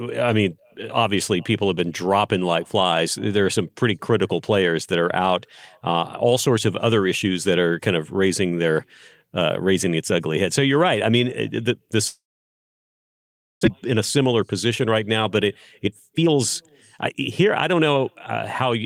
I mean obviously people have been dropping like flies. There are some pretty critical players that are out. Uh, all sorts of other issues that are kind of raising their uh, raising its ugly head. So you're right. I mean, uh, the the in a similar position right now, but it it feels. I, here, I don't know uh, how